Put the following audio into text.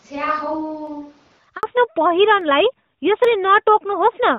छ्या हौ, आफ्नो पहिरनलाई यसरी नटोक्नुहोस् न।